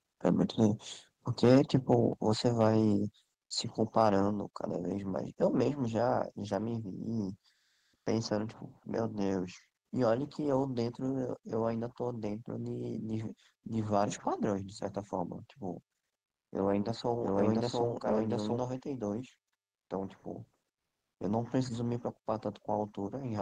É muito doido. Porque, tipo, você vai se comparando cada vez mais. Eu mesmo já, já me vi pensando, tipo, meu Deus. E olha que eu dentro, eu eu ainda tô dentro de, de, de vários padrões, de certa forma. Tipo, eu ainda sou, um, eu ainda sou um cara de 1,92. Então, tipo, eu não preciso me preocupar tanto com a altura em